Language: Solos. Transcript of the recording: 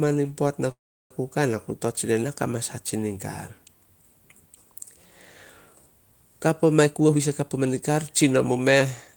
in poat na ku ka, na ku tot sin panas ena ka mes hatsin i kar. Kap omai kuo, huis hakap pumen in kar, tsin omu meh,